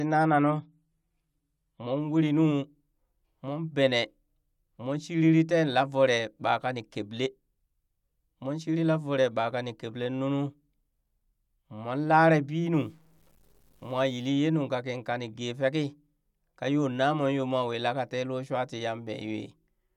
nana nu, moon uri nuu moon bene mon shiriri teen la voro ɓaka ni keble moon shiriri tee la voroo ɓa kani keble, moon lare bi, moo yilli yee nunk ka kin kani gee feki kan yoon namoon yoo moo wi la ka tee loo shwaa tii yamba yoe